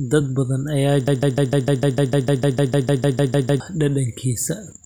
Dad badan ayaa ah dhadhankiisa.